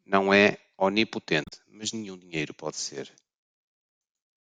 não é onipotente, mas nenhum dinheiro pode ser